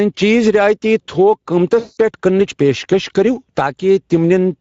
چیٖز رعٲیتی تھوک قۭمتَس پٮ۪ٹھ کٕننٕچ پیشکش کٔرِو تاکہِ تِم نِنۍ